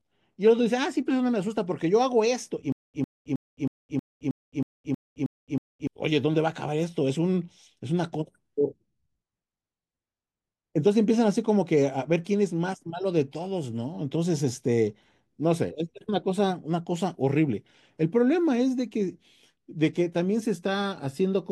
Y el otro dice, ah, sí, pero eso no me asusta porque yo hago esto. Y oye, ¿dónde va a acabar esto? Es un, es una cosa entonces empiezan así como que a ver quién es más malo de todos, ¿no? Entonces, este, no sé, es una cosa, una cosa horrible. El problema es de que, de que también se está haciendo